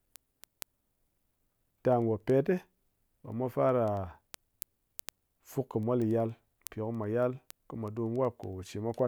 tar ngo pet ɗi ɓe mwa fara fuk kɨ mwal yal pi mwa yal kɨ mwa ɗom wap kɨ koche mwa kwat